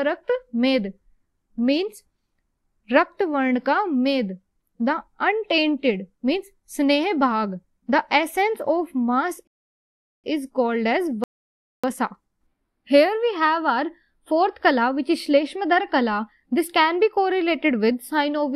सरक्त meda means रक्त वर्ण का मेद द अनटेंटेड मीन्स स्नेह भाग The essence of mass is called as vasa. Here we have our fourth kala which is Shleshmadhar kala. This can be correlated with synovial